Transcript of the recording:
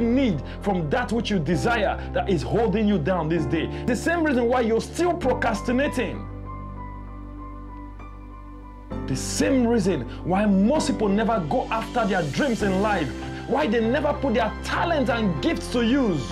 need from that which you desire that is holding you down this day. The same reason why you're still procrastinating. The same reason why most people never go after their dreams in life, why they never put their talents and gifts to use